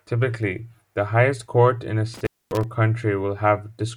Typically, the highest court in a country will have